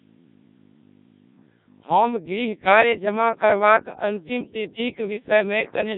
हम गृहकार्य जमा करबाक अन्तिम तिथिक विषयमे कने